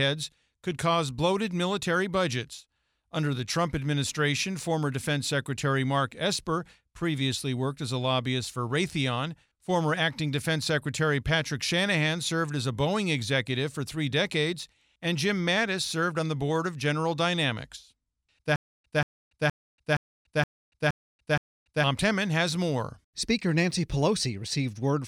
heads could cause bloated military budgets. Under the Trump administration, former Defense Secretary Mark Esper previously worked as a lobbyist for Raytheon Former acting Defense Secretary Patrick Shanahan served as a Boeing executive for three decades, and Jim Mattis served on the board of General Dynamics. The Tom Temin has more. Speaker Nancy Pelosi received word